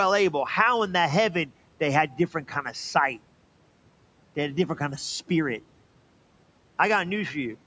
well able." How in the heaven they had different kind of sight? They had a different kind of spirit. I got news for you.